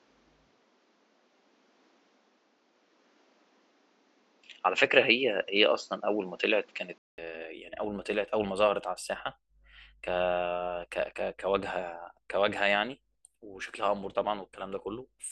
على فكرة هي هي اصلا اول ما طلعت كانت آه، يعني اول ما طلعت اول ما ظهرت على الساحة ك... ك... ك... كواجهة كواجهة يعني وشكلها أمور طبعا والكلام ده كله